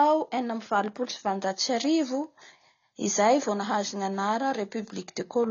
tao enina ambin'ny valopololo sy valonjato sy arivo izay vao nahazo ny anara republique de